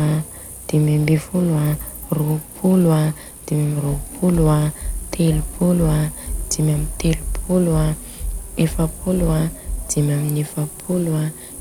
an, dimy ambiny folo an, rôpolo an, dimy amin'ny rôpolo an, telopolo an, dimy amin'ny telopolo an, efapolo, dimy amin'ny efapolo an,